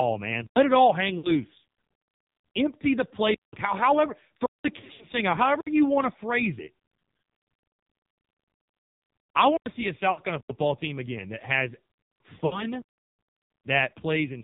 man. Let it all hang loose. Empty the playbook. How, however, throw the kitchen sink out, however you want to phrase it. I want to see a South Carolina football team again that has fun, that plays